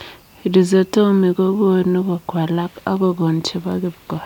Rhizotomi kogonuu kokwalak akogoon nepo kipkoi